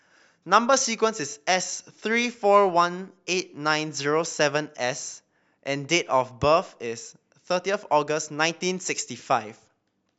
number sequence is S three four one eight nine zero seven S and date of birth is thirtieth August nineteen sixty five